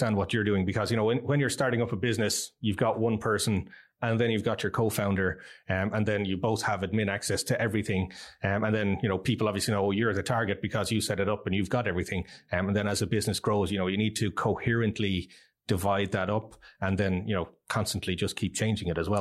what you're doing because you know when, when you're starting up a business, you've got one person, and then you've got your co-founder, um, and then you both have admin access to everything, um, and then you know people obviously know you're the target because you set it up and you've got everything, um, and then as a business grows, you know you need to coherently divide that up and then you know constantly just keep changing it as well